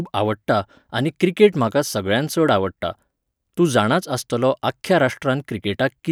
आवडटा आनी क्रिकेट म्हाका सगळ्यांत चड आवडटा. तूं जाणाच आसतलो आख्ख्या राष्ट्रांत क्रिकेटाक